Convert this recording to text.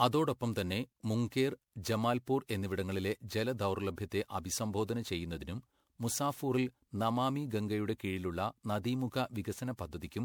അതോടൊപ്പം തന്നെ മുംഗേർ, ജമാല്പൂർ എന്നിവിടങ്ങളിലെ ജലദൗർലഭ്യത്തെ അഭിസംബോധന ചെയ്യുന്നതിനും മുസാഫൂറിൽ നമാമി ഗംഗയുടെ കീഴിലുള്ള നദീമുഖ വികസന പദ്ധതിക്കും